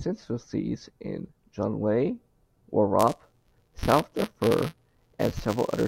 constituencies in Jonglei, Warrap, South Darfur, and several other